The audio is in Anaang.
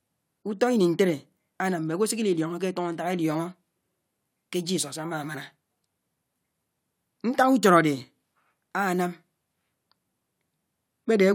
Ùtó íní ñtéré ánám mmégwò síkílí lióñóké étùñò ñták élióñò, ké Jesus ámá máná. Ñták ùchóró ádé ánám kpédé